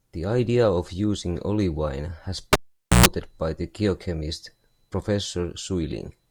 The idea of using olivine has been promoted by the geochemist Professor Schuiling.